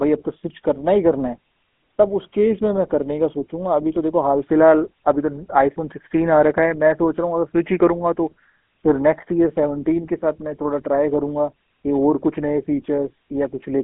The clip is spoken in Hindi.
भाई अब तो स्विच करना ही करना है तब उस केस में मैं करने का सोचूंगा अभी तो देखो हाल फिलहाल अभी तो आईफोन सिक्सटीन आ रखा है मैं सोच रहा हूँ अगर स्विच ही करूंगा तो फिर नेक्स्ट ईयर सेवनटीन के साथ मैं थोड़ा ट्राई करूंगा कि और कुछ नए फीचर्स या कुछ लेके